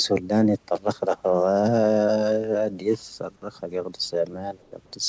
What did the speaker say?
ⵙⵓⵔⴷⴰⵏ ⴻⵜ ⵜⴰⵔⴰⴽⵀ ⵔⴰⴽⵀⵡⴰ ⴰⴷⵉⵙ ⵙⴰⵔⴰⴽⵀ ⴰⴳⴰⴷ ⴷⵉⵙ ⴰ ⵎⴰⵏ ⴰⴳⴰⴷ ⴷⵉⵙ ⵍ'ⵓ ⴱⵉⴷⴻ. ⵀ'ⵎ ⵙⴰⵀⵉpⵓ